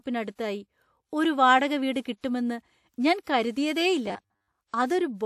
ഷോപ്പിന് അടുത്തായി ഒരു വാടക വീട് കിട്ടുമെന്ന് ഞാൻ കരുതിയേയില്ല. അതൊരു